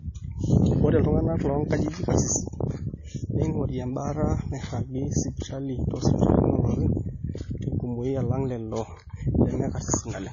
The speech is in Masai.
ore iltung'anak loonkajijik karsisi neingori embaata nairagi sipitali toosipitalini ooloopeny tenkumoi alang lelo lemekarsisi naleng